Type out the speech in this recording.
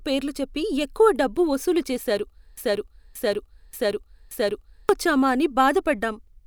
పేర్లు చెప్పి ఎక్కువ డబ్బు వసూలు చేసారు. ఎందుకొచ్చామా అని బాధపడ్డాం.